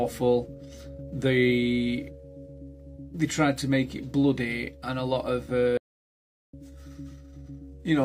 awful. They they tried to make it bloody, and a lot of uh, you